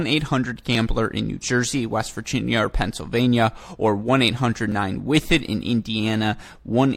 800 Gambler in New Jersey, West Virginia, or Pennsylvania, or 1 800 9 with it in Indiana, 1